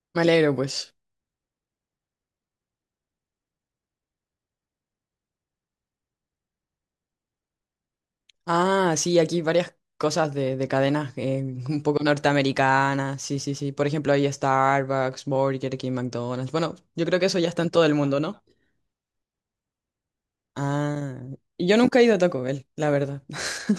Me alegro, pues. Ah, sí, aquí varias cosas de, de cadenas eh, un poco norteamericanas. Sí, sí, sí. Por ejemplo, hay Starbucks, Burger King, McDonald's. Bueno, yo creo que eso ya está en todo el mundo, ¿no? Ah, y yo nunca he ido a Taco Bell, la verdad.